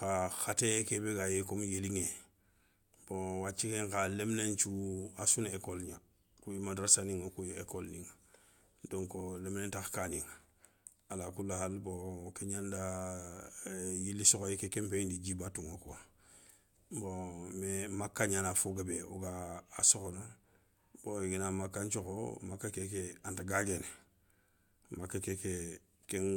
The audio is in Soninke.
kha khatéyé kébé ga yéyi komi yéliŋé, bon wathi kenkha léminé nthiou assouna école gna kouya madrassani kouya école donk, lémina ntakha kaniŋa alakoulihal, bon ké gnanda yilé sokhoyé kéké npéyindi dji batouŋa kouwa. Bon mais maka gnana afo guébé oga a sokhono bon i gana maka nthiokho maka kéké anta gaguéné, maka kéké ken